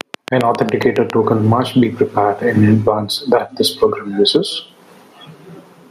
An authenticator token must be prepared in advance that this program uses.